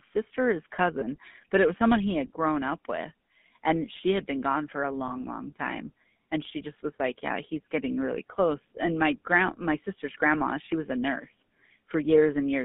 sister or his cousin, but it was someone he had grown up with and she had been gone for a long long time." And she just was like, "Yeah, he's getting really close." And my grand my sister's grandma, she was a nurse for years and years